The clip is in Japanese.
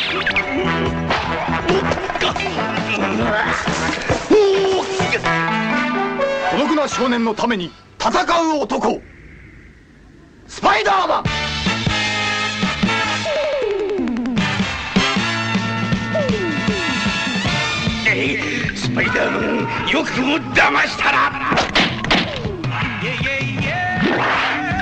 孤独な少年のために戦う男スパイダーマンスパイダーマンよくも騙したら